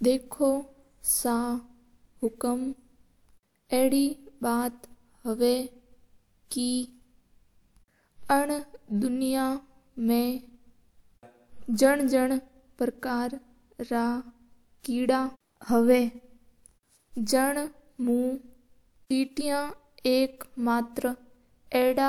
देखो सा हुकम इन दुनिया मा जन-जन प्रकार रा केड़ा हवे जण मू चेत्या अक पार्कर